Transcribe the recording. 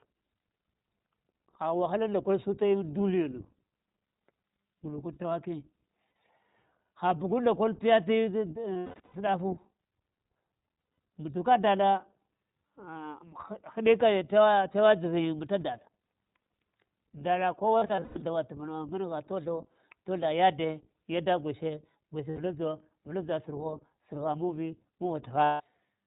ha wahalunda kol suti aŋ duniyanu, glukən tawaki, ha bugunda kol piyati da-d-d'e pəs ɗafu, mutuka daɗa ah-həɗekayo tə-tə tawa dzeve m'ta daɗ, daɗa kowa sasəna, dawa taganuwa, ngangha, tozlo, tozla yade, yava gweshe, gwesha vəlabdza, vəlabdza sərgho, sərgha muvi, muvat ghal